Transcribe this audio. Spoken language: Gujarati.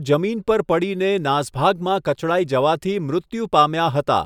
જમીન પર પડીને નાસભાગમાં કચડાઈ જવાથી મૃત્યુ પામ્યા હતા.